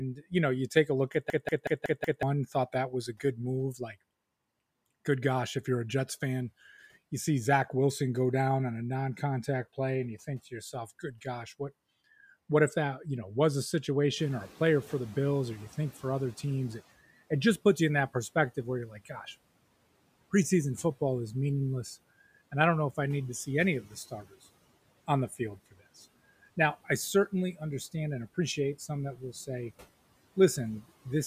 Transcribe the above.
you know, you take a look at one, thought that was a good move. Like, good gosh, if you're a Jets fan, you see Zach Wilson go down on a non contact play and you think to yourself, good gosh, what what if that you know was a situation or a player for the Bills or you think for other teams? It it just puts you in that perspective where you're like, gosh, preseason football is meaningless, and I don't know if I need to see any of the starters on the field for this. Now, I certainly understand and appreciate some that will say, listen, this